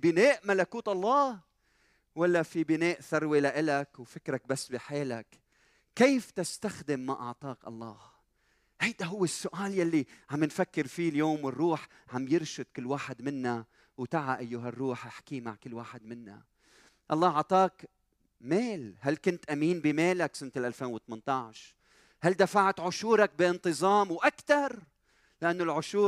بناء ملكوت الله ولا في بناء ثروة لإلك وفكرك بس بحالك كيف تستخدم ما أعطاك الله هيدا هو السؤال يلي عم نفكر فيه اليوم والروح عم يرشد كل واحد منا وتعا أيها الروح احكي مع كل واحد منا الله أعطاك مال هل كنت أمين بمالك سنة 2018 هل دفعت عشورك بانتظام وأكثر لأن العشور